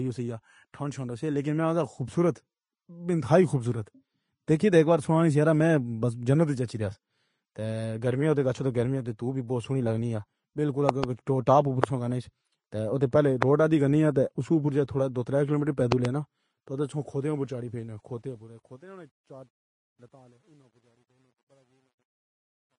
ٹھنڈ سی۔ لیکن خوبصورت بےڈھنگا خوبصورت۔ دیکھیے اک واری سے میں جنت ورگی رہا۔ تے گرمیاں تے گرمیاں تُو وی بہت لگدی اے۔ بالکل ٹاپ پر گنیش تو پہلے روڈ دی گھنٹی اے۔ اُس تے تھوڑا دو تن کلومیٹر پیدل چلݨا تو خودے کو۔ چار ہی کھوٹے بولے کھوٹے نیں۔ لطا نے پُچھیا اچھا